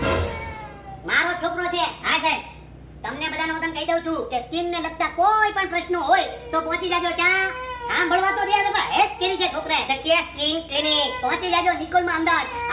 મારો છોકરો છે હા સાહેબ તમને બધાને હું તમને કહી દઉં છું કે સ્કિન ને લગતા કોઈ પણ પ્રશ્નો હોય તો પહોંચી જાજો ત્યાં સાંભળવા તો દે તમે હેસ કેરી છે છોકરા સક્રિય સ્કિન ક્લિનિક પહોંચી જાજો નિકોલ માં અમદાવાદ